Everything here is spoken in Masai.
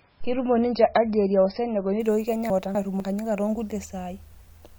Ketumo ninje Aligeria o Senegal, neioki Kenya aatumo o Tanganyika toonkulie saai